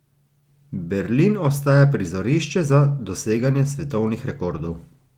Berlin ostaja prizorišče za doseganje svetovnih rekordov.